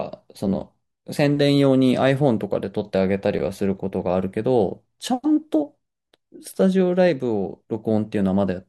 か、その、宣伝用に iPhone とかで撮ってあげたりはすることがあるけど、ちゃんとスタジオライブを録音っていうのはまだやっ